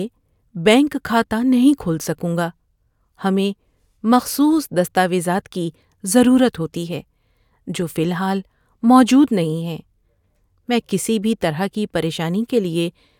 Bank کھاتہ نہیں کھول سکوں گا۔ ہمیں مخصوص دستاویزات کی ضرورت ہوتی ہے جو فی الحال موجود نہیں ہیں۔ میں کسی بھی طرح کی پریشانی کے لیے